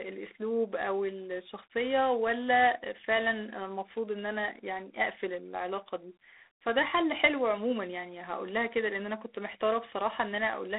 الاسلوب او الشخصيه ولا فعلا أنا المفروض ان انا يعني اقفل العلاقه دي فده حل حلو عموما يعني هقول لها كده لان انا كنت محتاره بصراحه ان انا اقول لها